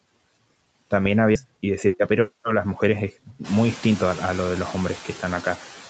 también había y decía, pero las mujeres es muy distinto a a lo de los hombres que están acá,